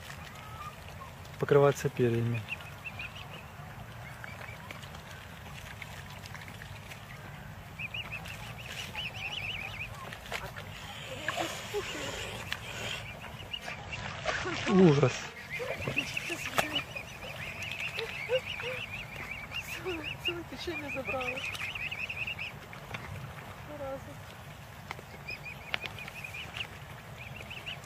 покрываться перьями. Ужас. Целое, целое течение забрало. Два раза.